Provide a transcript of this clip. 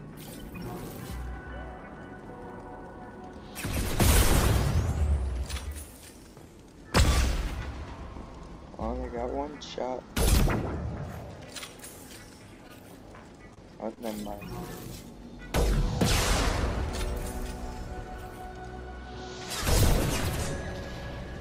Only got one shot. Oh, never mind.